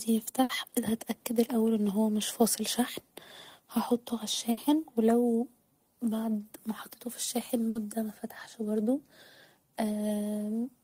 راضي يفتح هتأكد الأول انه هو مش فاصل شحن هحطه على الشاحن و لو بعد ما حطيته في الشاحن مدة مفتحش برضه